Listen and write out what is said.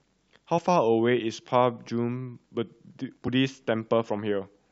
how far away is Puat June Buddhist Temple from here